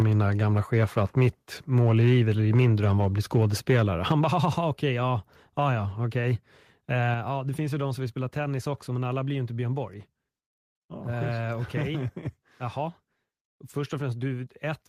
mina gamla chefer att mitt mål i livet, eller i min dröm var att bli skådespelare. Han bara, okej, okay, ja, ja, ja okej. Okay. Eh, ja, det finns ju de som vill spela tennis också, men alla blir ju inte Björn Borg. Ja, eh, okej, okay. jaha. Först och främst, du ett,